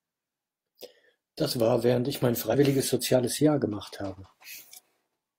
Das war während ich mein freiwilliges soziales Jahr gemacht habe.